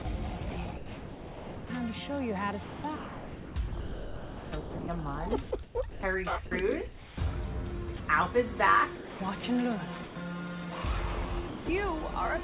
Time to show you how to survive. Olivia Munn, Terry Crews, Alpha's back. Watch and learn. You are